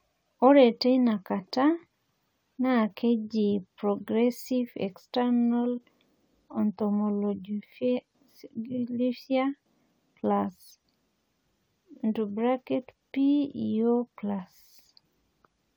ore teina kata naa keji ina "progressive external ophthalmoplegia plus" (PEO+).